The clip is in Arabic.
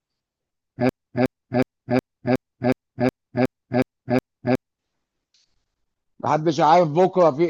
لان محدش عارف بكره في